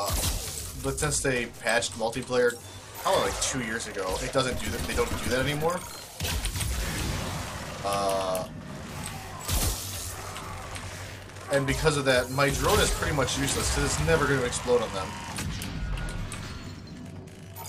but since they patched multiplayer probably like two years ago, it doesn't do that. They don't do that anymore. Uh, and because of that, my drone is pretty much useless because it's never going to explode on them.